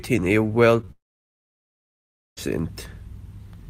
within a well-preserved precinct.